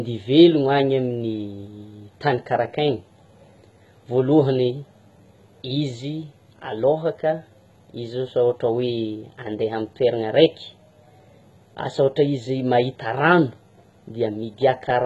mivelona any amin'ny tany karakaina, voalohany, izy alohaka izy ohatra ohatra hoe: andeha amin'ny toerana araiky, asa ohatra izy mahita rano, dia migaika